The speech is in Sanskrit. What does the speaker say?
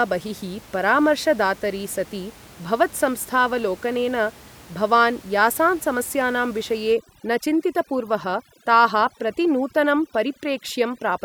बहिः परामर्शदातरि सति भवत्संस्थावलोकनेन भवान् यासां समस्यानां विषये न चिन्तितपूर्वः ताः प्रति नूतनं परिप्रेक्ष्यं प्रापयेत्।